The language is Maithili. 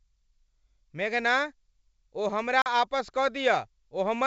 मेघना, ओ हमरा आ पस कऽ दिय। ओ हमर